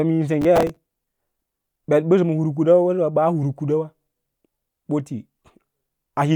tom yi senggei ɓet ɓəsə ma hur kuda ba səɓa ɓaa hurkurɗa ɓoli a hit